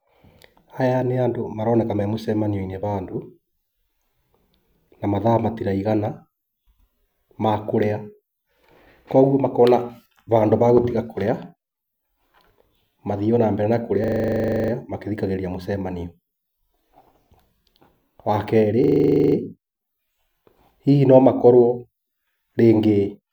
Aya nĩ andũ maroneka me mũcemanio-inĩ wa andũ na mathaa matiraigana ma kũrĩa, kwoguo makona handũ ha gũtiga kũrĩa, mathiĩ o na mbere na kũrĩa magĩthikagĩrĩria mũcemanio. Wa kerĩ, hihi no makorũo rĩngĩ